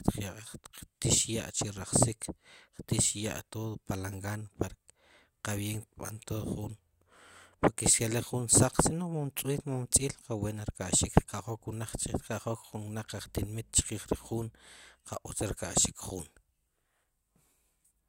xqyaqaj xtqtix ya' chi rajsik qtix ya' tod palangan para qa vien tqb'an jun rech xtelaq vien saq si n o mom tz'il mom tz'il qawuen rkayxik tkajok wna'q chqij tkajok ju wna'q chij aj tinmit chij jun qautz rkaixik jun